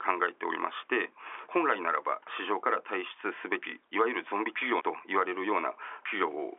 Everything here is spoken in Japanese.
考えておりまして本来ならば市場から退出すべきいわゆるゾンビ企業と言われるような企業を